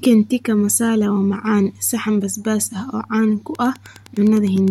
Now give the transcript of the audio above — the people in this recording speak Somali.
Chicken tikka masala waa macaan, saxan basbaas ah oo caan ku ah cunnada